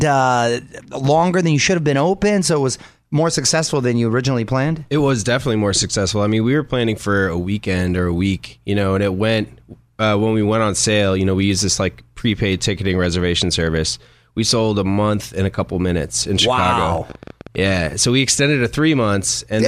uh, longer than you should have been open. So it was more successful than you originally planned? It was definitely more successful. I mean, we were planning for a weekend or a week, you know, and it went uh, when we went on sale. You know, we used this like prepaid ticketing reservation service. We sold a month in a couple minutes in Chicago. Wow. Yeah, so we extended to three months, and